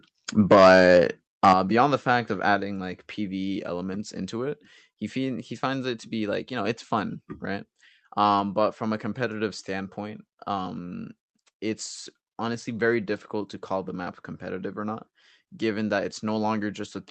but Uh, beyond the fact of adding like PVE elements into it, he fe- he finds it to be like you know it's fun, right? Um, but from a competitive standpoint, um, it's honestly very difficult to call the map competitive or not, given that it's no longer just a